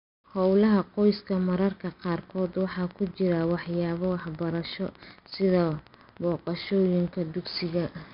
Hawlaha qoyska mararka qaarkood waxaa ku jira waxyaabo waxbarasho, sida booqashooyinka dugsiga.